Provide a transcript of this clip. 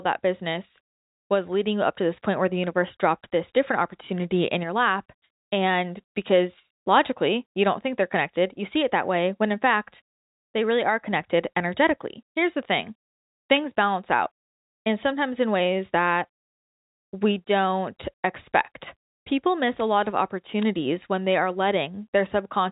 that business was leading you up to this point where the universe dropped this different opportunity in your lap? And because logically you don't think they're connected, you see it that way when in fact they really are connected energetically. Here's the thing things balance out, and sometimes in ways that we don't expect. People miss a lot of opportunities when they are letting their subconscious